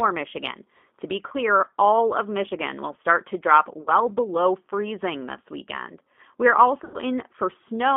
Michigan. To be clear, all of Michigan will start to drop well below freezing this weekend. We are also in for snow